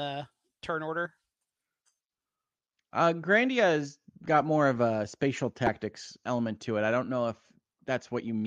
the turn order? Uh, Grandia's got more of a spatial tactics element to it. I don't know if that's what you